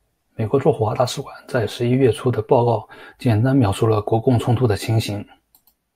美国驻华大使馆在十一月初的报告简单描述了国共冲突的情形。